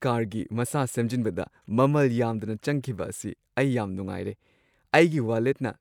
ꯀꯥꯔꯒꯤ ꯃꯁꯥ ꯁꯦꯝꯖꯤꯟꯕꯗ ꯃꯃꯜ ꯌꯥꯝꯗꯅ ꯆꯪꯈꯤꯕ ꯑꯁꯤ ꯑꯩ ꯌꯥꯝ ꯅꯨꯡꯉꯥꯏꯔꯦ; ꯑꯩꯒꯤ ꯋꯥꯂꯦꯠꯅ